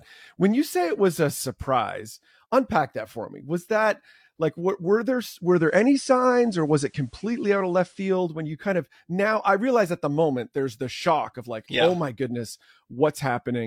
when you say it was a surprise unpack that for me was that like what were there were there any signs or was it completely out of left field when you kind of now i realize at the moment there's the shock of like yeah. oh my goodness what's happening